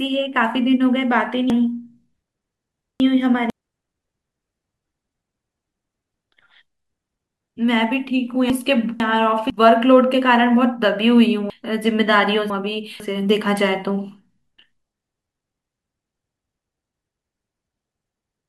है काफी दिन हो गए बातें नहीं हुई हमारी मैं भी ठीक हूँ यार ऑफिस के वर्कलोड के कारण बहुत दबी हुई हूँ अभी अ, जिम्मेदारियों से देखा जाए तो